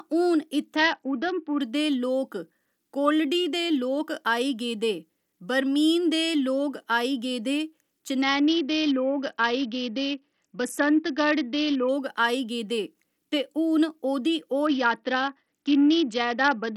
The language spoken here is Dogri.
हून इत्थै उधमपुर दे लोग, कोल्डी दे लोग आई गेदे, बरमीन दे लोग आई गेदे, चनैनी दे लोग आई गेदे, बसंतगढं दे लोग आई गेदे ते हुन ओह्दी ओह् यात्रा किन्नी जैदा बधी